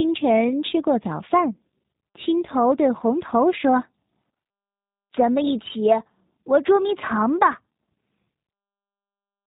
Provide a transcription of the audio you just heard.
清晨吃过早饭，青头对红头说：“咱们一起玩捉迷藏吧。”